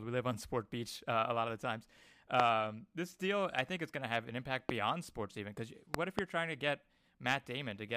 we live on Sport Beach uh, a lot of the times. Um, this deal, I think, is going to have an impact beyond sports even because what if you're trying to get Matt Damon to get